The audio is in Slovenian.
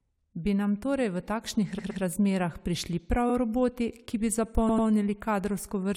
Bi nam torej v takšnih razmerah prišli prav roboti, ki bi zapolnili kadrovsko